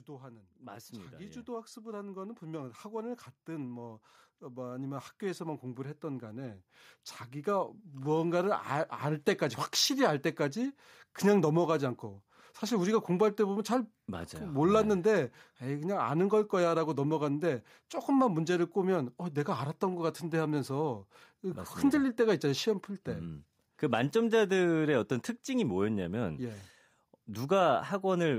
주도하는 맞습니다. 자기 예. 주도 학습을하는 거는 분명 학원을 갔든 뭐, 뭐 아니면 학교에서만 공부를 했던 간에 자기가 무언가를 알, 알 때까지 확실히 알 때까지 그냥 넘어가지 않고 사실 우리가 공부할 때 보면 잘 맞아요. 그 몰랐는데 네. 에이 그냥 아는 걸 거야라고 넘어갔는데 조금만 문제를 꼬면 어 내가 알았던 것 같은데 하면서 맞습니다. 흔들릴 때가 있잖아요 시험 풀 때. 음. 그 만점자들의 어떤 특징이 뭐였냐면 예. 누가 학원을